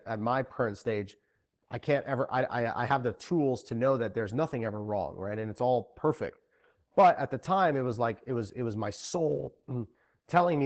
at my current stage, I can't ever I, I I have the tools to know that there's nothing ever wrong, right? And it's all perfect. But at the time it was like it was it was my soul telling me